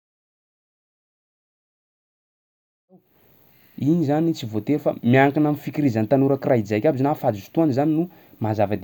mamitaky ray aman-dreny de hoe ah! mianatsa aho atoy, manao an'zao. Igny zany tsy voatery fa miankina am'fikirizan'ny tanora kiraidraiky aby na fahazotoany no mahazava-dehibe